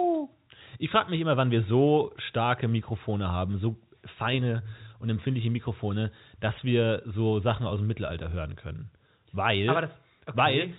Juhu! Ich frage mich immer, wann wir so starke Mikrofone haben, so feine und empfindliche Mikrofone, dass wir so Sachen aus dem Mittelalter hören können. Weil, das, okay. weil